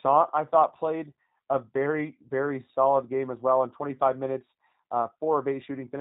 Toussaint, I thought, played a very, very solid game as well in 25 minutes, uh, four of eight shooting